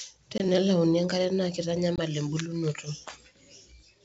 tenelauni enkare naa keitanyamal ebulunoto